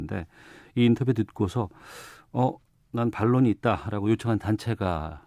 이 인터뷰 듣고서 어, 난 반론이 있다라고 요청한 단체가